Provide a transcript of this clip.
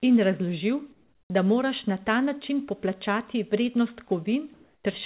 In razložil, da moraš na ta način poplačati vrednost kovin ter